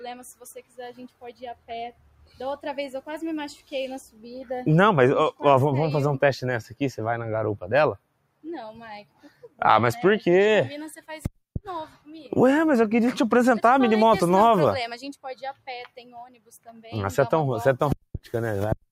problema. Se você quiser, a gente pode ir a pé. Da outra vez eu quase me machuquei na subida. Não, mas ó, ó, vamos fazer um teste nessa aqui. Você vai na garupa dela? Não, Mike. Ah, mas né? por quê? Combina, você faz novo comigo. Ué, mas eu queria te apresentar a mini moto nova. Não é problema. A gente pode ir a pé, tem ônibus também. Ah, você é tão, você é tão romântica, né? Vai,